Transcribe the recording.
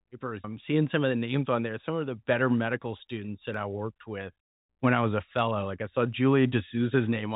papers. I'm um, seeing some of the names on there. Some of the better medical students that I worked with when I was a fellow. Like I saw Julia D'Souza's name